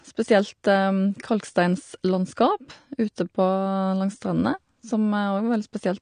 Spesielt kalksteinslandskap ute på langs strendene, som òg var veldig spesielt